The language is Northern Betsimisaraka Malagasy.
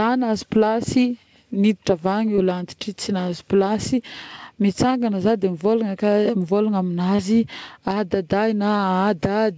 za nahazo pilasy niditra avy agny olo antitry io tsy nahazo pilasy, mitsangagna za de mivolagna aminazy a dadah na a dady